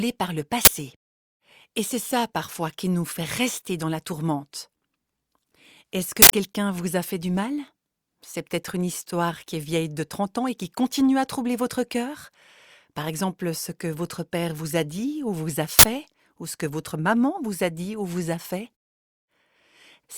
par le passé. Et c'est ça parfois qui nous fait rester dans la tourmente. Est-ce que quelqu'un vous a fait du mal C'est peut-être une histoire qui est vieille de 30 ans et qui continue à troubler votre cœur par exemple, ce que votre père vous a dit ou vous a fait, ou ce que votre maman vous a dit ou vous a fait. C'est